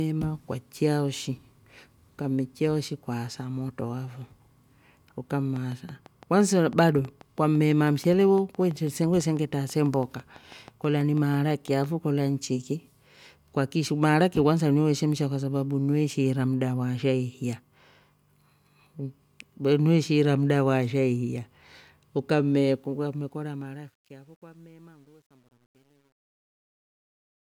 kwaichya oh shi ukammeikya oh shi kwaasa motro wafo ukammeasa kwansa bado kwammemaa mshele wo kwetre nge sengetra se mboka kolya ni maaraki fo kolya nchiki. kwakish- maaraki yo kwansa we shemsha kwasababu nnyo yeshiira mda waasha ihiya. nnyo ye shiira mda mwaasha weshiiya ukamme kora mara fiki yafo ukamme maa nlo we sambura mshele wo kwachiya ho shi